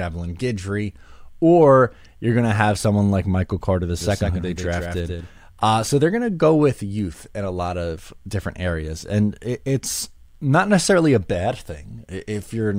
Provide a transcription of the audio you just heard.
Javelin Guidry or you're going to have someone like Michael Carter II, who they drafted uh, so they're going to go with youth in a lot of different areas. And it, it's not necessarily a bad thing. If you're